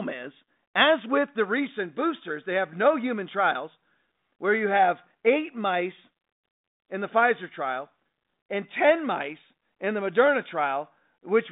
is, as with the recent boosters, they have no human trials where you have eight mice in the Pfizer trial and 10 mice in the Moderna trial, which